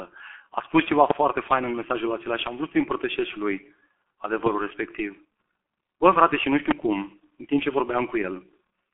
100%. A spus ceva foarte fain în mesajul acela și am vrut să împărtășesc și lui adevărul respectiv. Bă, frate, și nu știu cum, în timp ce vorbeam cu el,